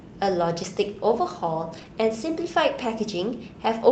A logistics overhaul and simplified packaging have